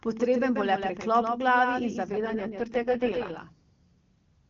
Potreben bo le preklop v glavi in zavedanje trdega dela.